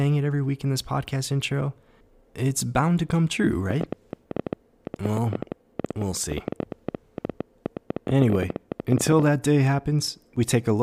it every week in this podcast intro, it's bound to come true, right? Well, we'll see. Anyway, until that day happens, we take a